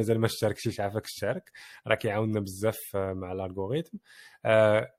مازال ما اشتركتيش عافاك اشترك راه كيعاوننا بزاف آه، مع الالغوريتم آه،